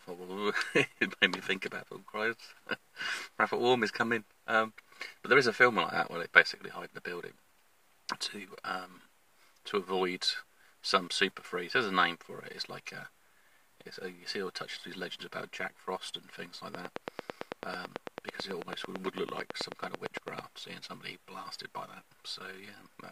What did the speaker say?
thought, well, it made me think about the oh, Christ, Rabbit Warm is coming. Um, but there is a film like that where they basically hide in the building to um, to avoid some super freeze. There's a name for it. It's like a uh, you see all touches these legends about Jack Frost and things like that, um, because it almost would, would, look like some kind of witchcraft, seeing somebody blasted by that. So yeah, that'd